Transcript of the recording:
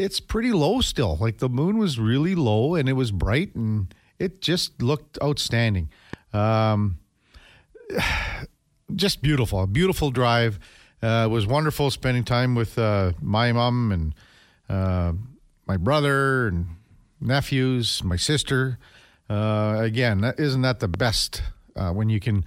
it's pretty low still. Like the moon was really low and it was bright and it just looked outstanding. Um, just beautiful, a beautiful drive uh, it was wonderful spending time with uh, my mom and uh, my brother and nephews, my sister. again, is not that the best when you can